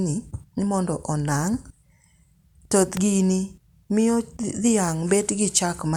ni mondo onang' thoth gini miyo dhiang' bet gi chak